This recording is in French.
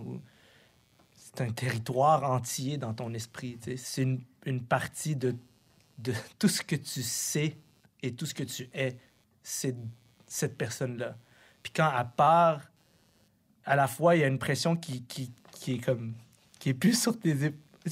Ou... C'est un territoire entier dans ton esprit, C'est une, partie de, de tout ce que tu sais et tout ce que tu es, c'est cette personne-là. Puis quand à part à la fois, il y a une pression qui, qui, est comme. qui est plus sur tes épaules.